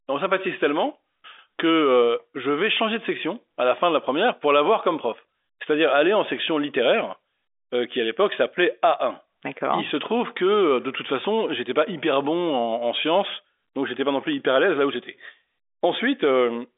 On sympathise tellement que euh, je vais changer de section à la fin de la première pour l'avoir comme prof. C'est-à-dire aller en section littéraire, euh, qui à l'époque s'appelait A1. Il se trouve que, euh, de toute façon, j'étais pas hyper bon en, sciences, donc j'étais pas non plus hyper à l'aise là où j'étais. Ensuite,